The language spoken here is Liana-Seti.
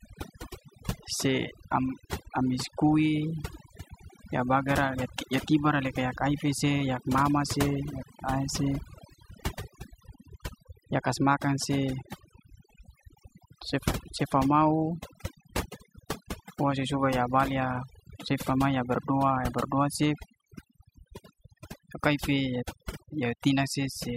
se amis'kue ya ba'gra ya keb'ra ya re'ke ya ka'ifis yak mama si, yak ai'si. yak kas makan si cef cef'a mau wa si'suba ya bal'i ya sefa mae ya berdua ya berdua cef ke ka'it fi yat ye tina si